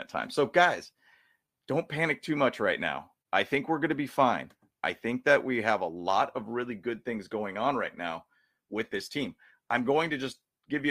that time. So guys, don't panic too much right now. I think we're going to be fine. I think that we have a lot of really good things going on right now with this team. I'm going to just give you